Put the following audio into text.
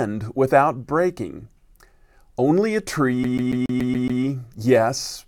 without breaking. Only a tree, yes,